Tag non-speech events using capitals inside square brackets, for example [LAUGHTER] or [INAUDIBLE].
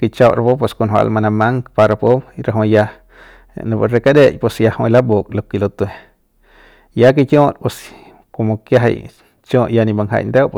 kichiau rapu pues kunjual manamang par rapu rajui ya [NOISE] na pu re kareik pus jui ya labuk lo ke lutu'jue ya kikiut pus komo ki'ajai chiu ya nip mbanjai ndeu